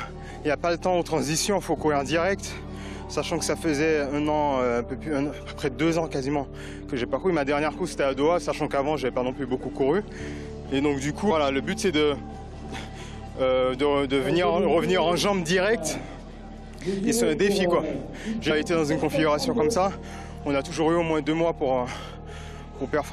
il n'y a pas le temps aux transitions, il faut courir direct. Sachant que ça faisait un an, euh, un peu plus, à peu près deux ans quasiment que j'ai parcouru. Ma dernière course c'était à Doha, sachant qu'avant j'avais pas non plus beaucoup couru. Et donc du coup, voilà, le but c'est de, euh, de, venir, revenir en jambe directe. Et c'est un défi quoi. J'ai été dans une configuration comme ça. On a toujours eu au moins deux mois pour, pour performer.